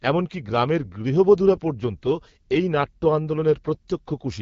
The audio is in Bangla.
এমনকী গ্রামের গৃহবধূরা পর্যন্ত, এই নাট্য আন্দোলনের প্রত্যক্ষ